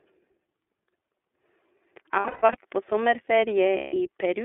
Jeg har vært på sommerferie i Peru.